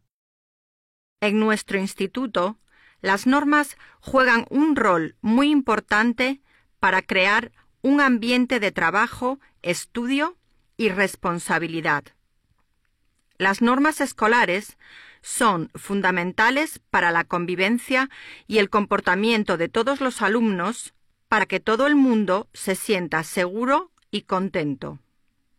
En nuestro instituto, las normas juegan un rol muy importante para crear un ambiente de trabajo, estudio y responsabilidad. Las normas escolares son fundamentales para la convivencia y el comportamiento de todos los alumnos para que todo el mundo se sienta seguro y contento.